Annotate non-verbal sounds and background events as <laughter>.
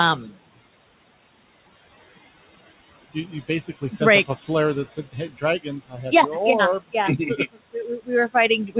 Um, you, you basically set breaks. up a flare that said, hey, "Dragons, I have yeah, your orb." Yeah, yeah. <laughs> we, we, we, were fighting. We were